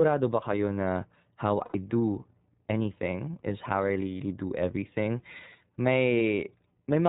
sigurado ba kayo na how do anything is how I really do everything. May may